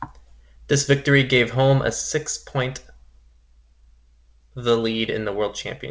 This victory gave Hulme a six-point the lead in the World Championship.